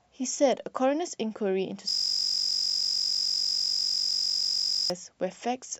he said a coroner's inquiry into process where facts